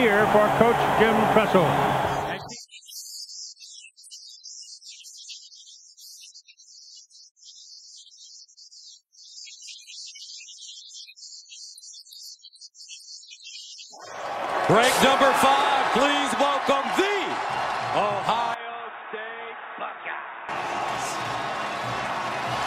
year for Coach Jim Tressel. Break number five. Please welcome the Ohio State Buckeyes.